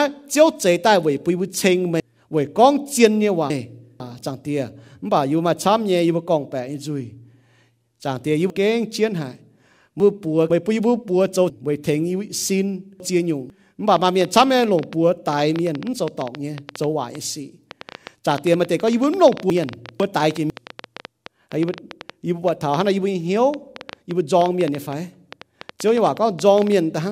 chiếu chế tai vậy bùi bút chênh mê vậy con chiên như hòa chẳng tia bà yêu mà chăm nhẹ yêu con bé yên duy chẳng tia yêu bùa kén chiến hại mày bùi bút bùa châu chiên nhung vậy thèn yêu xin bà mà miền chăm em lồng bùa tài miền ứng châu tọt nhé châu hoài sĩ chẳng tia mà tệ có yêu bùa lồng bùa tài chỉ miền hay yêu bùa thảo hắn là yêu bùa hiếu yêu bùa giong miền như phải chiếu như bảo có dòng miền ta hăng